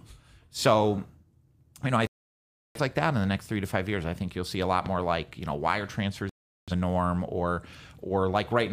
So you know, I like that in the next three to five years, I think you'll see a lot more like you know wire transfers the norm, or or like right